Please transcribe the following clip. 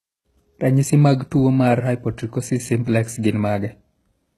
Ranyisi mag tuwo mar Hypotrichosis simplex gin mage?